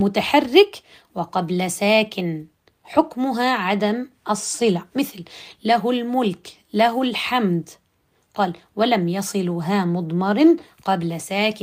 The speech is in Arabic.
متحرك وقبل ساكن حكمها عدم الصلة مثل له الملك له الحمد قال ولم يصلها مضمر قبل ساكن